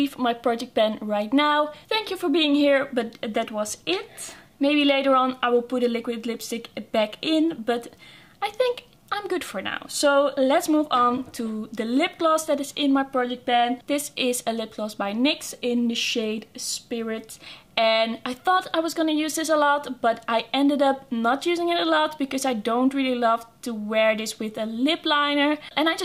my project pan right now. Thank you for being here, but that was it. Maybe later on I will put a liquid lipstick back in, but I think I'm good for now. So let's move on to the lip gloss that is in my project pan. This is a lip gloss by NYX in the shade Spirit and I thought I was gonna use this a lot but I ended up not using it a lot because I don't really love to wear this with a lip liner and I just